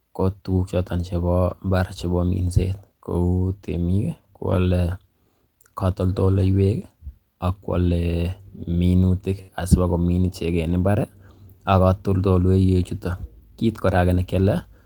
ko tuguk choton chebo mbar chebo minset kou temik koale katoltoleiywek ak koale minutik asi kobakomin ichek en mbar ak katoltoleiywek chuto. Kit age kora ne kiole